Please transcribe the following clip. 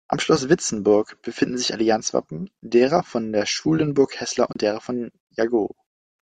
Am Schloss Vitzenburg befinden sich Allianzwappen derer von der Schulenburg-Heßler und derer von Jagow.